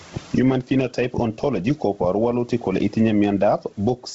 Human Phenotype Ontology koporu wolutik kole itinye Miondap book